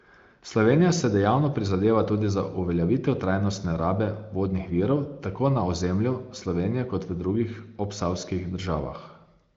Slovenija se dejavno prizadeva tudi za uveljavitev trajnostne rabe vodnih virov tako na ozemlju Slovenije kot v drugih obsavskih državah.